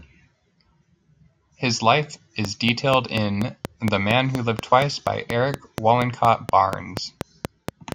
His life is detailed in "The Man Who Lived Twice" by Eric Wollencott Barnes.